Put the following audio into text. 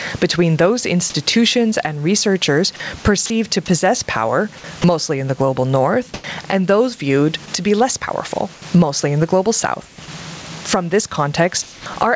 between those institutions and researchers perceived to possess power, mostly in the global north, and those viewed to be less powerful, mostly in the global south. From this context, our